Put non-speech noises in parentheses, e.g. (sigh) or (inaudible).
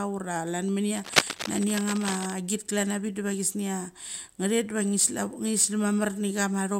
ura chail menechia uangia chama agit klan avik deva (unintelligible) ngithet dera (hesitation) slomar ngia chama